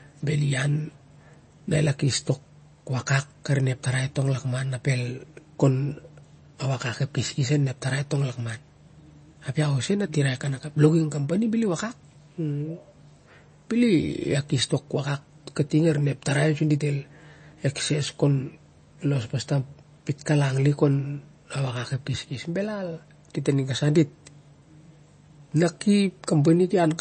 bel i an ap el akes tok wakak na ep tarai long lakman ap kon awakak ep keskes na ep logging company bel i akes tong wakak kating arim ep tarai su dit el los ta pitkalang alik kon awakak ep keskes belal na sa dit na ep company ki